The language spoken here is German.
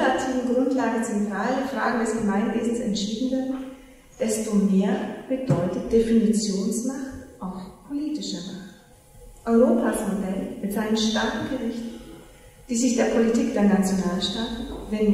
volatilen Grundlage zentrale Fragen des Gemeinwesens entschieden werden, desto mehr bedeutet Definitionsmacht auch politische Macht. Europas Modell mit seinen starken Gerichten, die sich der Politik der Nationalstaaten, wenn